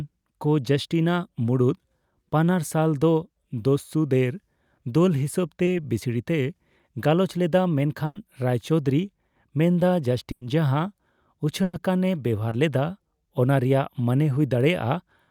ᱠᱚ ᱡᱟᱥᱴᱤᱱᱟᱜ ᱢᱩᱲᱩᱫ ᱯᱟᱱᱟᱨᱥᱟᱞ ᱫᱚ ᱫᱚᱥᱥᱩᱫᱮᱨ ᱫᱚᱞ ᱦᱤᱥᱟᱹᱵᱛᱮ ᱵᱤᱥᱲᱤᱛᱮᱭ ᱜᱟᱞᱚᱪ ᱞᱮᱫᱟ, ᱢᱮᱱᱠᱷᱟᱱ ᱨᱟᱭᱪᱚᱣᱫᱚᱷᱳᱨᱤ ᱢᱮᱱᱮᱫᱟ, ᱡᱟᱥᱴᱤᱱ ᱡᱟᱦᱟᱸ ᱩᱪᱷᱟᱹᱱᱟᱠᱟᱱ ᱮ ᱵᱮᱣᱦᱟᱨ ᱞᱮᱫᱟ ᱚᱱᱟ ᱨᱮᱭᱟᱜ ᱢᱟᱱᱮ ᱦᱩᱭ ᱫᱟᱲᱮᱭᱟᱜᱼᱟ